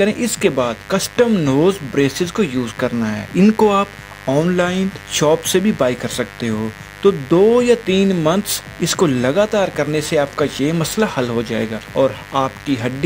करें इसके बाद कस्टम नोज ब्रेसेस को यूज करना है इनको आप ऑनलाइन शॉप से भी बाई कर सकते हो तो दो या तीन मंथ्स इसको लगातार करने से आपका ये मसला हल हो जाएगा और आपकी हड्डी